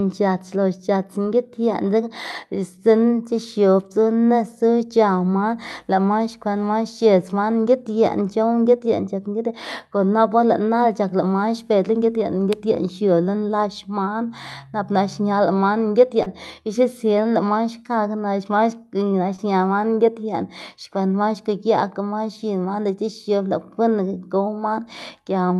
c̲h̲ats xlox c̲h̲ats ngid yeꞌn dzekna lëꞌ sdzinn ti x̱ob sdzu nis dzu c̲h̲a man lëꞌ man xkwend man xc̲h̲edz man ngid yeꞌn c̲h̲ow ngid yeꞌn c̲h̲ak ngid yeꞌn konga nap or lëꞌ nal c̲h̲ak lëꞌ man xbedzla ngid yeꞌn lëꞌ ngid yeꞌn xiula lën lax man nap naxñala ma ngid yeꞌn, ixe silna lëꞌ man xkakga nax man naxña man ngid yeꞌn xkwend man xguyaꞌka man x̱in man lëꞌ ti x̱ob lëꞌ kwinaga gow man, gia